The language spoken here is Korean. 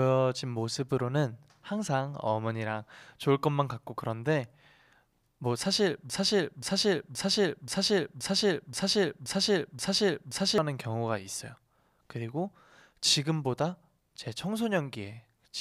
보여진 모습으로는 항상 어머니랑 좋을 것만 같고 그런데 뭐 사실 충돌하는 경우가 있어요. 그리고 지금보다 제 청소년기에